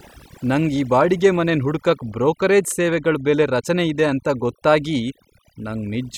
ನಂಗ್ ಈ ಬಾಡಿಗೆ ಮನೆನ್ ಹುಡ್ಕಕ್ ಬ್ರೋಕರೇಜ್ ಸೇವೆಗಳ್ ಬೆಲೆ ರಚನೆ ಇದೆ ಅಂತ್ ಗೊತ್ತಾಗಿ ನಂಗ್